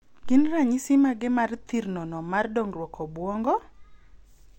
Gin ranyisi mage mar thirno no mar dongruok obuongo.?